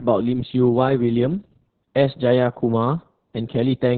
about Lim Siew Wai William S Jayakumar and Kelly Tang